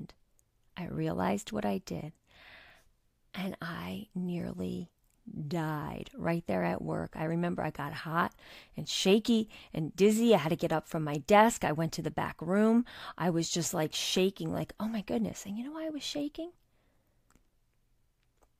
I realized what I did and I nearly died right there at work. I remember I got hot and shaky and dizzy. I had to get up from my desk. I went to the back room. I was just like shaking, like, oh my goodness. And you know why I was shaking?